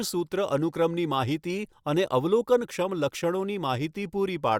વંશસૂત્ર અનુક્રમની માહિતી અને અવલોકનક્ષમ લક્ષણોની માહિતી પૂરી